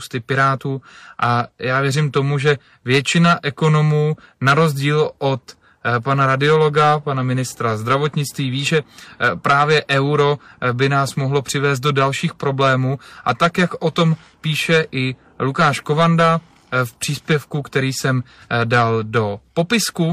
ústy pirátů a já věřím tomu, že většina ekonomů na rozdíl od eh, pana radiologa, pana ministra zdravotnictví ví, že eh, právě euro by nás mohlo přivést do dalších problémů a tak, jak o tom píše i Lukáš Kovanda, v příspěvku, který jsem dal do popisku